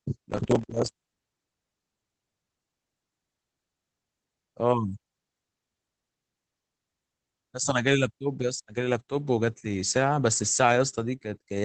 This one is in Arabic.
لابتوب يا اسطى اه يا اسطى انا جالي لابتوب يا اسطى أنا جالي لابتوب وجات لي ساعه بس الساعه يا اسطى دي كانت جايه